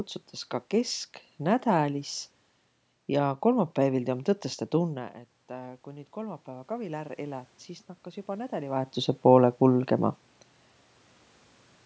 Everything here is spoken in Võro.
kutsutas ka kesknädälis ja kolmapäivilde om tõtõstõ tunnõq, et ku nüüd kolmapäävä ka äräq elät, sis nakkas joba nädälivahetusõ poolõ kulgõma.